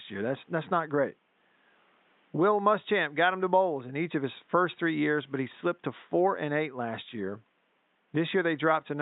year. That's that's not great. Will Muschamp got him to bowls in each of his first three years, but he slipped to four and eight last year. This year they dropped to